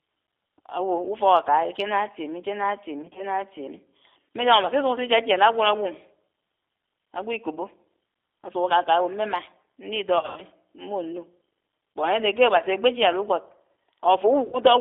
áwo ufók ákáhádé ché ná átiémi, ché ná átiémi, ché ná átiemi. Mélióñó Áwási ásuk ásé jiájiálá ágwód ágwoñ, ágwo íkòbò, ásuk ákáká áwo mmémá nnidóhó ányé mmòò nnu, bót ányédé ké Áwási ákpéjiárá ugwód or áfo wuku dó ágwo